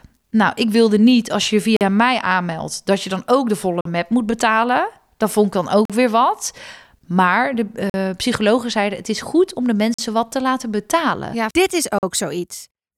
Nou, ik wilde niet als je via mij aanmeldt dat je dan ook de volle map moet betalen. Dat vond ik dan ook weer wat. Maar de eh, psychologen zeiden: het is goed om de mensen wat te laten betalen. Ja, dit is ook zoiets.